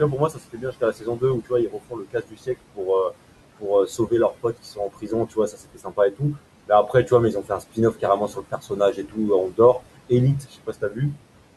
vois, pour moi, ça c'était bien jusqu'à la saison 2 où, tu vois, ils refont le casse du siècle pour, euh, pour euh, sauver leurs potes qui sont en prison, tu vois, ça c'était sympa et tout. Mais après, tu vois, mais ils ont fait un spin-off carrément sur le personnage et tout, euh, on dort. Elite, je sais pas si t'as vu.